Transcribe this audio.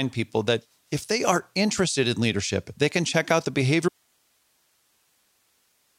people that if they are interested in leadership, they can check out the Behavioral